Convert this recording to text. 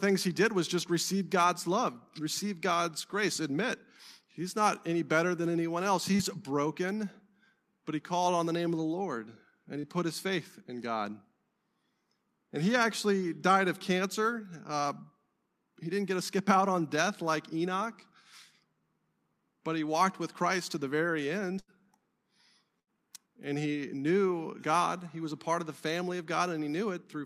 the things he did was just receive God's love, receive God's grace, admit he's not any better than anyone else. He's broken, but he called on the name of the Lord and he put his faith in God. And he actually died of cancer. Uh, he didn't get to skip out on death like Enoch, but he walked with Christ to the very end. And he knew God. He was a part of the family of God, and he knew it through